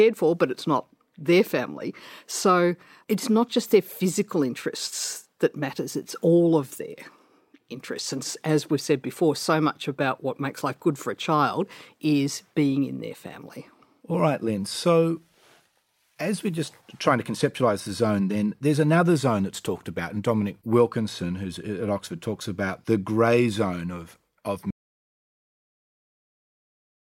cared for, but it's not their family. So it's not just their physical interests that matters, it's all of their interests. And as we've said before, so much about what makes life good for a child is being in their family. All right, Lynn. So as we're just trying to conceptualize the zone, then there's another zone that's talked about, and Dominic Wilkinson, who's at Oxford, talks about the grey zone of of